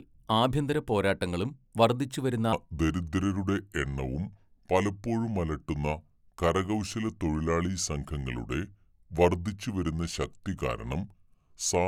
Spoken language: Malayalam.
ആഭ്യന്തര പോരാട്ടങ്ങളും വർദ്ധിച്ചുവരുന്ന ദരിദ്രരുടെ എണ്ണവും പലപ്പോഴും അലട്ടുന്ന കരകൗശലത്തൊഴിലാളി സംഘങ്ങളുടെ വർദ്ധിച്ചുവരുന്ന ശക്തി കാരണം